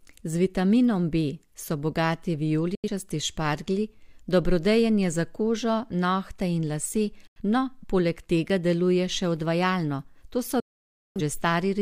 Z vitaminom B so bogati vijoličasti šparglji, dobrodejen je za kožo, nohte in lase, no, poleg tega deluje še odvajalno, to so že stari